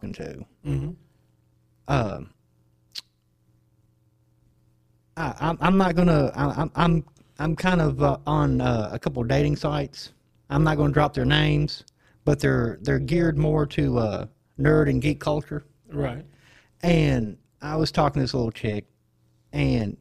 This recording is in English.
to, Mm-hmm. Uh, I, I'm I'm not gonna I, I'm I'm I'm kind of uh, on uh, a couple dating sites. I'm not gonna drop their names, but they're they're geared more to uh, nerd and geek culture. Right. And I was talking to this little chick, and